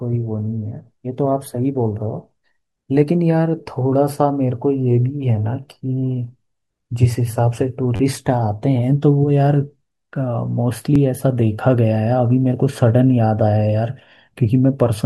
कोई वो नहीं है ये तो आप सही बोल रहे हो लेकिन यार थोड़ा सा मेरे को ये भी है ना कि जिस हिसाब से टूरिस्ट आते हैं तो वो यार मोस्टली ऐसा देखा गया है अभी मेरे को सडन याद आया यार क्योंकि मैं परसों